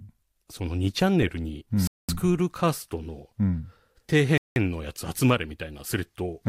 その2チャンネルに、スクールカーストの、底辺のやつ集まれみたいなスレッドを、